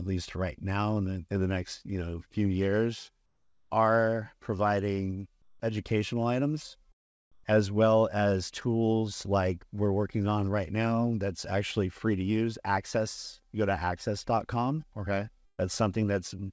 at least right now and in, in the next, you know, few years, are providing educational items as well as tools like we're working on right now that's actually free to use. Access, you go to access.com. Okay. That's something that's